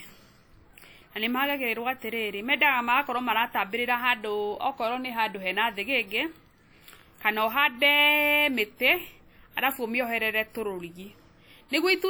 Na nĩmagagĩrĩrwo atĩrĩrĩ mendaga magakorwo maratambĩrĩra handũ okorwo nĩ handũ hena thĩgĩngĩ, kana ũhande mĩtĩ, arabu ũmĩoherere tũrũrigi. Nĩguo itunda